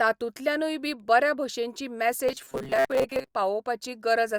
तातुंतल्यानूय बी बऱ्या भशेनची मॅसेज फुडल्या पिळगेक पावोवपाची गरज